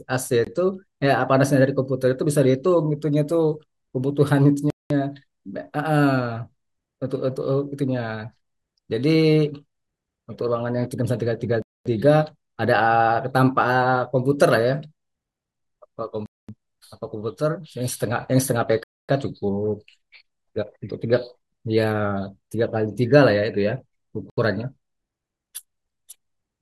AC itu ya panasnya dari komputer itu bisa dihitung itunya tuh kebutuhan itunya. Eh, eh, untuk untuk itunya. Jadi Untuk ruangan yang tiga tiga tiga tiga ada eh, tanpa komputer lah ya, tanpa, kom- tanpa komputer yang setengah yang setengah PK cukup untuk tiga ya tiga kali tiga lah ya itu ya ukurannya.